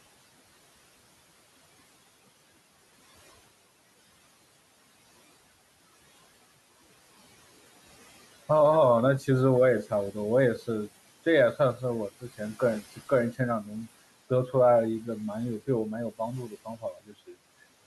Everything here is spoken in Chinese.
哦哦，那其实我也差不多，我也是，这也算是我之前个人就个人成长中得出来了一个蛮有对我蛮有帮助的方法吧，就是